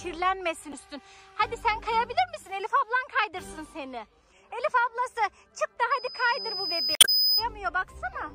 kirlenmesin üstün. Hadi sen kayabilir misin? Elif ablan kaydırsın seni. Elif ablası çık da hadi kaydır bu bebeği. Kendi kayamıyor baksana.